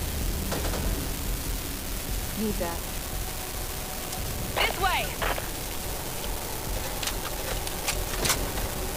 Need that.